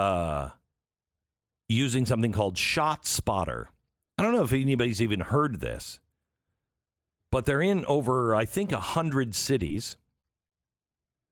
uh, using something called ShotSpotter. I don't know if anybody's even heard this, but they're in over, I think, 100 cities.